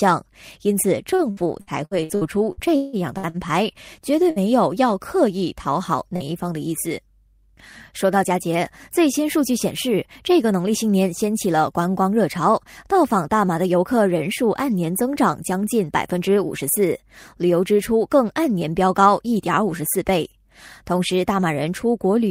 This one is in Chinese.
项，因此政府才会做出这样的安排，绝对没有要刻意讨好哪一方的意思。说到佳节，最新数据显示，这个农历新年掀起了观光热潮，到访大马的游客人数按年增长将近百分之五十四，旅游支出更按年飙高一点五十四倍。同时，大马人出国旅